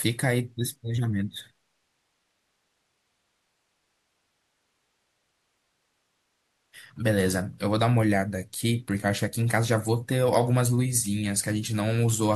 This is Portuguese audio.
fica aí esse planejamento. Beleza, eu vou dar uma olhada aqui, porque eu acho que aqui em casa já vou ter algumas luzinhas que a gente não usou